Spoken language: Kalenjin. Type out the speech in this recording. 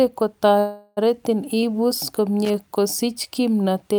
kotaretin ibuus komyei, kosiich kiimnatet